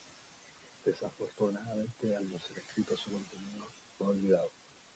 Desafortunadamente al no ser escrito su contenido fue olvidado.